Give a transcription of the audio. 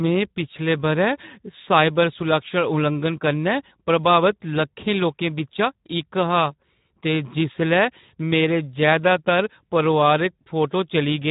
में पिछले बʼरै साइबर सुरक्षा लुआंघन कन्नै प्रभावत लक्खें लोकें बिच्चा इक हा ते जिसलै मेरे जैदातर परोआरिक फोटो चली गे